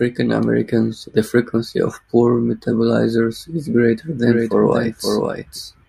African-Americans, the frequency of poor metabolizers is greater than for whites.